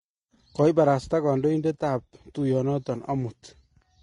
kioibarasta kandoindetab tuyonoto omut